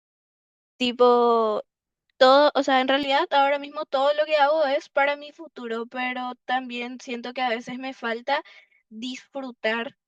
tipo, todo, o sea, en realidad ahora mismo todo lo que hago es para mi futuro, pero también siento que a veces me falta disfrutar